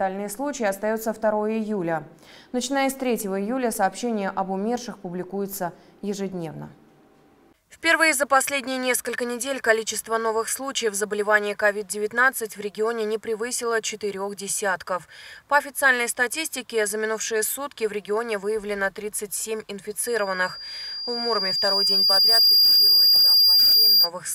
летальные случаи, остается 2 июля. Начиная с 3 июля сообщения об умерших публикуются ежедневно. Впервые за последние несколько недель количество новых случаев заболевания COVID-19 в регионе не превысило четырех десятков. По официальной статистике, за минувшие сутки в регионе выявлено 37 инфицированных. В Муроме второй день подряд фиксируется по 7 новых